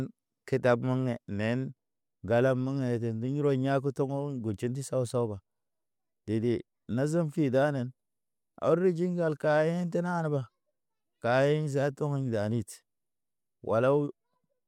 keda beŋ ɲe nen galag meŋ ɲe ke ŋgiŋ rɔ ya̰ koto. Toŋgo ŋgujin di sawa sawa, dede nazam ki danen. Aw riji ŋgal kayḛt nan ba, Kaye zaata ɔyin danit, walaw.